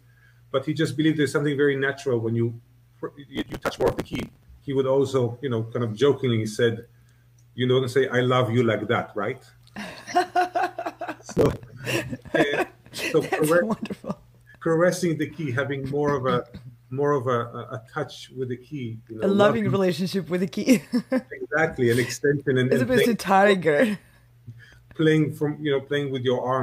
but he just believed there's something very natural when you you, you touch more of the key. He would also, you know, kind of jokingly said, "You know, not say I love you like that, right?" so, uh, so that's caress wonderful. Caressing the key, having more of a more of a, a, touch with the key. You know, a loving, loving, relationship with the key. exactly, an extension. And, As and opposed to Tiger. Playing from, you know, playing with your arms